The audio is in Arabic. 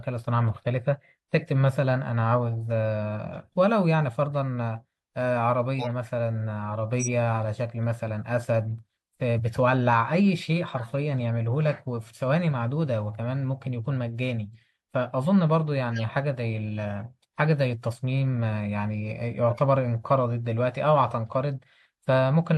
الاصطناعي مختلفة تكتب مثلا أنا عاوز آه، ولو يعني فرضا آه، عربية مثلا عربية على شكل مثلا أسد آه، بتولع اي شيء حرفيا يعمله لك وفي ثواني معدوده وكمان ممكن يكون مجاني فاظن برضو يعني حاجه زي ال- حاجه زي التصميم آه، يعني يعتبر انقرضت دلوقتي او هتنقرض فممكن